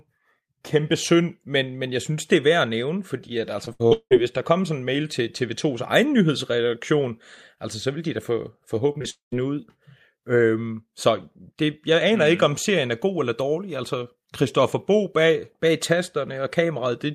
kæmpe synd, men, men jeg synes, det er værd at nævne, fordi at altså forhåbentlig, hvis der kommer sådan en mail til TV2's egen nyhedsredaktion, altså så vil de da for, forhåbentlig den ud. Øhm, så det, jeg aner mm. ikke, om serien er god eller dårlig, altså Christoffer Bo bag, bag tasterne og kameraet, det,